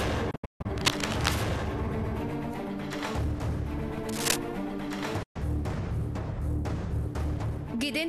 గిదేంటి